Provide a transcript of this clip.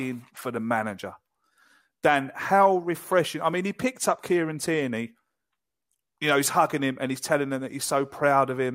for the manager. Dan, how refreshing. I mean, he picked up Kieran Tierney. You know, he's hugging him and he's telling him that he's so proud of him